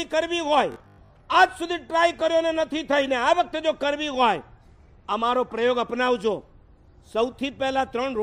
કરવી હોય આજ સુધી ટ્રાય કર્યો ને નથી થઈને આ વખતે જો કરવી હોય અમારો પ્રયોગ અપનાવજો સૌથી પહેલાં ત્રણ